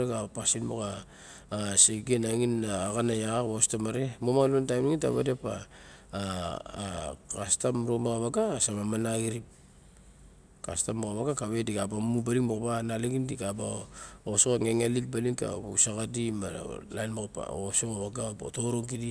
xis mu a nalaxin mumu a vite saban. A vite saban na vovo kure ma, ka belong maka vu mopa, ma taim nu mara wa alelep ta bo maran bang. Lamun a alolep pana ta ba maran kawei ra xuinis